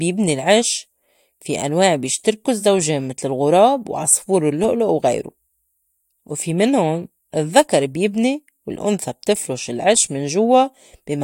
بيبني العش؟ في أنواع بيشتركو الزّوجين متل الغُراب وعصفور الّلؤلؤ وغيرو، وفي مِنُّن الذّكر بيبني الأنثى بتفرُش العش من جوّا بي